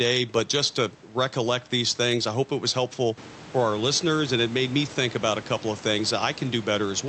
day, but just to recollect these things. I hope it was helpful for our listeners and it made me think about a couple of things that I can do better as